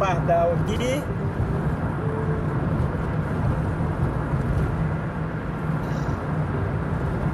pedal aqui.